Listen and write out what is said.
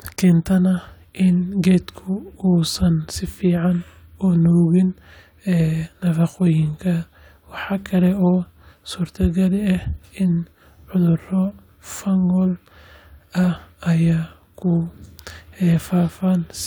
keentana in geedka uusan si fiican u nuugin nafaqooyinka. Waxa kale oo suurtagal ah in cudurro fungal ah ay ku faaftaan